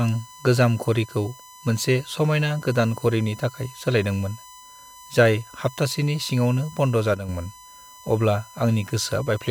आं गोजाम घोरिखौ मोनसे समायना गोदान घोरिनि थाखाय सोलायदोंमोन, जाय हाब्थासेनि सिङावनो बन्द जादोंमोन, अब्ला आंनि गोसोआ